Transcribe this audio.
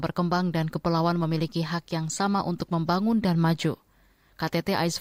berkembang dan kepulauan memiliki hak yang sama untuk membangun dan maju. KTT AIS